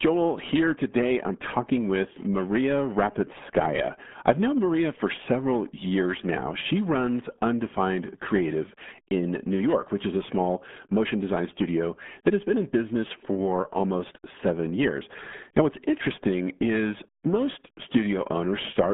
Joel here today. I'm talking with Maria Rapetskaya. I've known Maria for several years now. She runs Undefined Creative in New York, which is a small motion design studio that has been in business for almost seven years. Now, what's interesting is most studio owners start